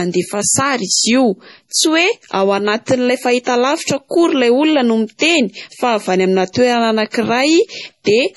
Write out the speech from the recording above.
mandefa sary izy io, tsy hoe ao anatin'ilay fahitalavitra akory ilay olona no miteny fa avany amina toerana anak'iray de